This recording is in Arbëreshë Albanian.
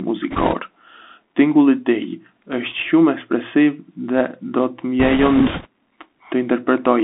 muzikore. Tingulli i tij është shumë ekspresiv dhe do të më lejonte të interpretoja